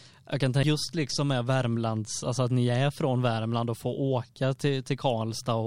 Jag kan tänka just liksom med Värmlands, alltså att ni är från Värmland och får åka till, till Karlstad